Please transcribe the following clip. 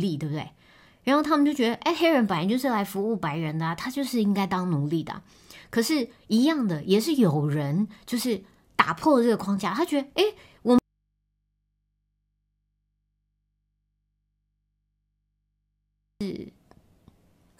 隶，对不对？然后他们就觉得，哎，黑人本来就是来服务白人的，他就是应该当奴隶的。可是，一样的，也是有人就是。打破这个框架，他觉得，哎，我们是